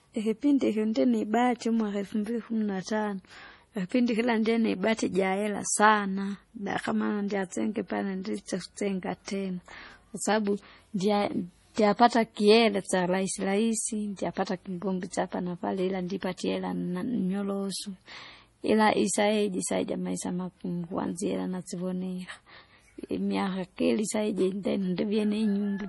Ikipindi iki ndini ibahati umwaka efumbili kumi na tano, ikipindi kila `ndinibahati ijahera sana, dakama ndiasenge pala ndisya utsenga tena, kwasabu, ndyae- ndyapata kyelesa rahisi rahisi, ndyapata kimbombo isyapa na pale ila ndipatie hera na nnyorosu. Ila isaiji saiji amaisa makumu kwanzira nasivoniha, imiaka giri saiji nde- ndivie minyumbu